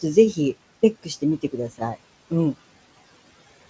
とぜひチェックしてみてください。うん。